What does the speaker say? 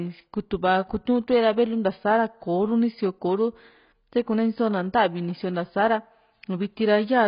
kutu´va kutiu tu´e ra velu ntasa ra kò ´o ru ni sio kò´o ru sekune ntyi sa´na nta´vi ni sioo nta sa´a ra ña viti ra yaa